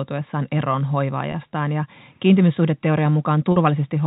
joutuessaan eroon hoivaajastaan ja kiintymyssuhdeteorian mukaan turvallisesti